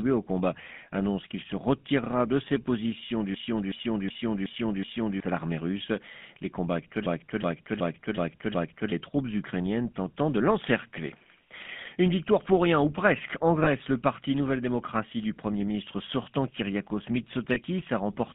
au combat, annonce qu'il se retirera de ses positions du à l'armée russe. Les combats actuels les troupes ukrainiennes tentant de l'encercler. Une victoire pour rien, ou presque. En Grèce, le parti Nouvelle Démocratie du Premier ministre sortant Kyriakos Mitsotakis a remporté